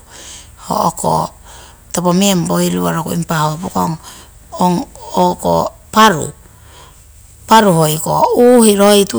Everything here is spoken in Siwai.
o'ko topomeng poiri woroku ong paru, paru o'ko uuhiro tuu